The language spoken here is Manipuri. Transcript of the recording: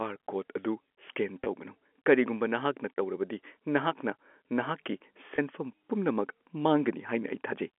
ꯑꯥꯔ. ꯀꯣꯗ ꯑꯗꯨ ꯁ꯭ꯀꯦꯟ ꯇꯧꯒꯅꯨ ꯫ ꯀꯔꯤꯒꯨꯝꯕ ꯅꯍꯥꯛꯅ ꯇꯧꯔꯕꯗꯤ, ꯅꯍꯥꯛꯅ ꯅꯍꯥꯛꯀꯤ ꯁꯦꯟꯐꯝ ꯄꯨꯝꯅꯃꯛ ꯃꯥꯡꯒꯅꯤ ꯍꯥꯏꯅ ꯑꯩ ꯊꯥꯖꯩ꯫